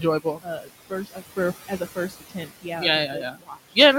enjoyable. Uh, first for as a first attempt, yeah, yeah, yeah, yeah. Watch, yeah, and